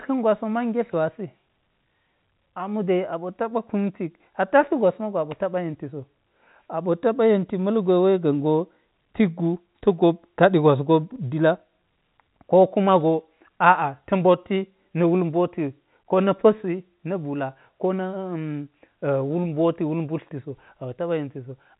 ɓoltka̱n gwas so man ngetl gwasi. Ami dei aɓo taɓa kumti, hatta tlu gwas mago aɓo taɓa yenti so. Aɓo taɓa yenti ma̱lgwe wei ga̱n go, tik gu ta̱ gop wei kaɗi gwas gop dila, ko kuma go a'a ta̱ mboti na̱ wul mboti ko na̱ pa̱si na̱ bula, ko na̱ wul mboti wul mbutlti so. Aɓo taɓa yenti so